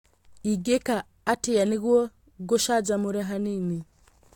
Ingĩka atĩa nĩguo ngũcanjamũre hanini